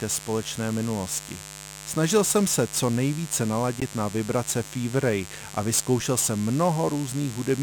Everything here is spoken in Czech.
ke společné minulosti. Snažil jsem se co nejvíce naladit na vibrace Fever Ray a vyzkoušel jsem mnoho různých hudebních